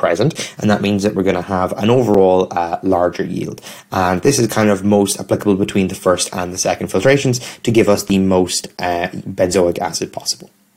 present, and that means that we're going to have an overall uh, larger yield. And this is kind of most applicable between the first and the second filtrations to give us the most uh, benzoic acid possible.